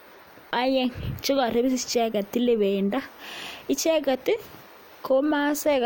oeng che tile pendo. Icheget ko masaek